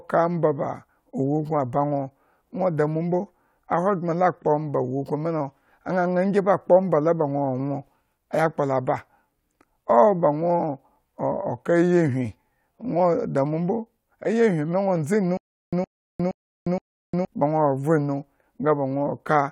la kpo omba ba wukun mi lo aña ngi a kpo omba la ba nwo, enwho enwho, ayakplala ba. owo ba nwo oka ayi whiñ, nwo o damu mbo, ba nwo ba vre inu, nga ba nwo oka